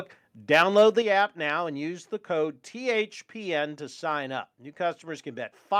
download the app now, and use the code THPN to sign up. New customers can bet